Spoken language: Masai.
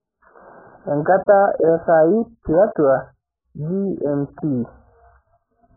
enkata esaai tiatua g.m.t